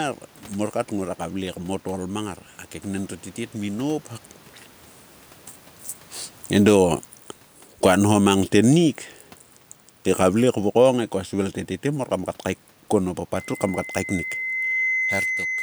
mor kat ngrua ka vle. Kmotol mang ngar. A keknen to tete tmi nop hak. Edo kua nho mang tennik, te ka vle kvokom he kua svill te tete mor kam kaekom o papat ruk kam kat kae kaenik. Her tok